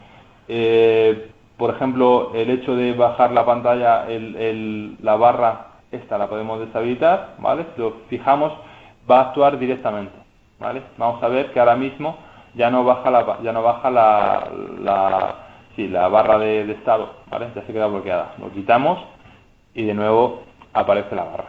eh, por ejemplo, el hecho de bajar la pantalla, la barra, esta la podemos deshabilitar, ¿vale? Si lo fijamos, va a actuar directamente, ¿vale? Vamos a ver que ahora mismo ya no baja la, ya no baja la, la, barra de, estado, ¿vale? Ya se queda bloqueada. Lo quitamos y de nuevo aparece la barra,